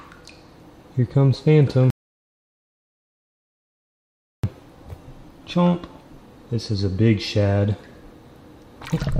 Here comes Phantom. Chomp. This is a big shad.